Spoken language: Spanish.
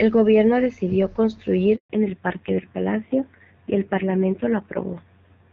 El gobierno decidió construir en el Parque del Palacio, y el parlamento lo aprobó.